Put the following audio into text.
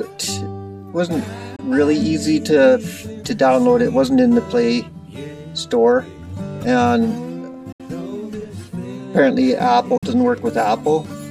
It wasn't really easy to, to download. It wasn't in the Play Store. And apparently Apple doesn't work with Apple.